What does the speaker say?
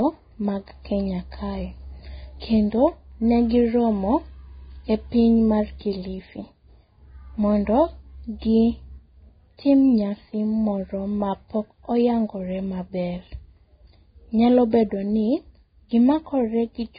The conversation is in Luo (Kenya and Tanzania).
mag Kenya kae, kendo negiromo e piny mar Kilifi, mondo gitim nyasi moro mapok oyangore maber. Nyalobedoni gimakore gi